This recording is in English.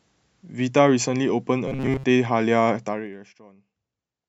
Vita recently opened a new Teh Halia Tarik restaurant